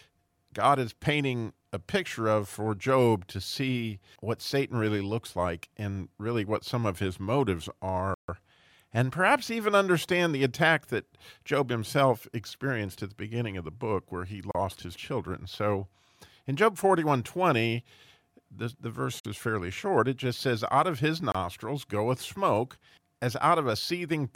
God is painting a picture of for Job to see what Satan really looks like and really what some of his motives are, and perhaps even understand the attack that Job himself experienced at the beginning of the book where he lost his children. So in Job 41:20, the, the verse is fairly short. It just says, Out of his nostrils goeth smoke, as out of a seething